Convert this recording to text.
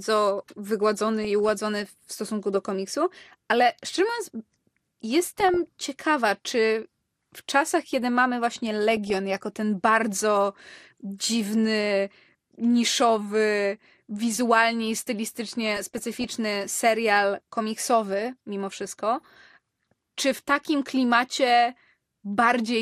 bardzo wygładzony i uładzony w stosunku do komiksu, ale szczerze mówiąc, jestem ciekawa, czy w czasach, kiedy mamy właśnie Legion jako ten bardzo dziwny, niszowy, wizualnie i stylistycznie specyficzny serial komiksowy, mimo wszystko, czy w takim klimacie bardziej